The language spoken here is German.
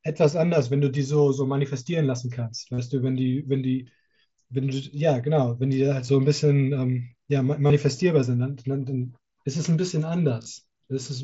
etwas anders, wenn du die so, so manifestieren lassen kannst. Weißt du, wenn die, wenn die, wenn du, ja, genau, wenn die halt so ein bisschen ähm, ja, ma- manifestierbar sind, dann, dann, dann ist es ein bisschen anders. Es ist